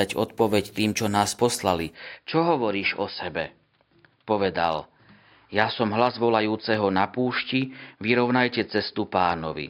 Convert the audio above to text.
dať odpoveď tým, čo nás poslali. Čo hovoríš o sebe? Povedal, ja som hlas volajúceho na púšti, vyrovnajte cestu pánovi,